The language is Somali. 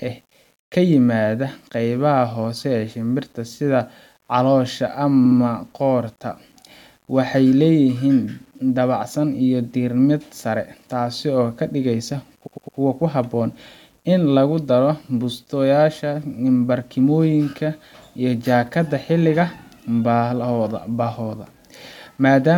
ee kayimadha qeybaha hose ee shinbirta sidha calosha amah qorta, waxey leyihin dabacsan ama dirmad sare tas oo kadigysa kuwas oo kuhabon in lagudaro bustayasha ii barkimaha iyo jakada xiliga bahodha, madama